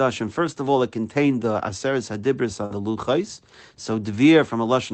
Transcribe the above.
Kodashim. First of all, it contained the Aseres Hadibris on the Luchais, so Devir from a Lashon